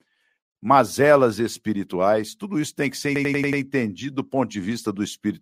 mazelas espirituais, tudo isso tem que ser entendido do ponto de vista do espírito